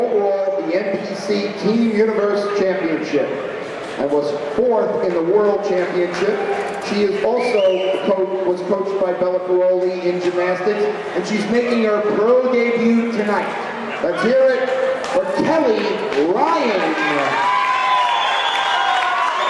overall the NPC Team Universe Championship, and was fourth in the World Championship she is also co was coached by Bela Karolyi in gymnastics, and she's making her pro debut tonight. Let's hear it for Kelly Ryan.